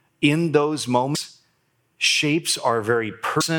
in those moments shapes our very person